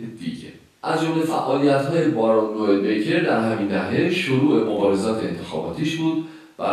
دیگه. از جمله فعالیت های بارون نوئل بیکر در همین دهه شروع مبارزات انتخاباتیش بود برای